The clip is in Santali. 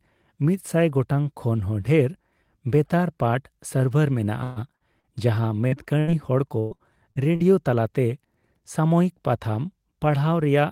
ᱢᱤᱫᱥᱟᱭ ᱜᱚᱴᱟᱝ ᱠᱷᱚᱱ ᱦᱚᱸ ᱰᱷᱮᱨ ᱵᱮᱛᱟᱨ ᱯᱟᱴᱷ ᱥᱟᱨᱵᱷᱟᱨ ᱢᱮᱱᱟᱜᱼᱟ ᱡᱟᱦᱟᱸ ᱢᱮᱫ ᱠᱟᱸᱬᱤ ᱦᱚᱲᱠᱚ ᱨᱮᱰᱤᱭᱳ ᱛᱟᱞᱟᱛᱮ ᱥᱟᱢᱚᱭᱤᱠ ᱯᱟᱛᱷᱟᱢ ᱯᱟᱲᱦᱟᱣ ᱨᱮᱭᱟᱜ